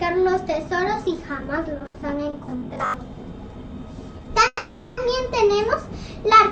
los tesoros y jamás los han encontrado. También tenemos la